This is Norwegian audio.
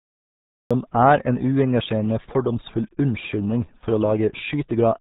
Kingdom" er en uengasjerende, fordomsfull unnskyldning for å lage skyteglad